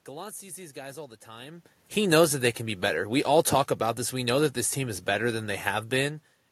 Gallant sees these guys all the time. He knows that they can be better. We all talk about this. We know that this team is better than they have been.